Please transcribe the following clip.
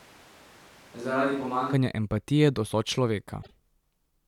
Zaradi pomanjkanja empatije do sočloveka.